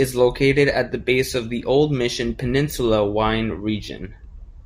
is located at the base of the Old Mission Peninsula wine region.